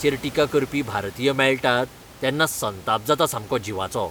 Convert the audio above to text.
टिका करपी भारतीय मेळटात तेन्ना संताप जाता सामको जिवाचो.